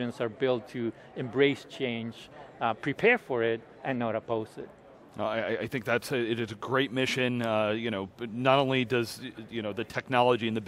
are built to embrace change, uh, prepare for it, and not oppose it. I, I, think that's a, it is a great mission. Uh, you know, not only does you know the technology and the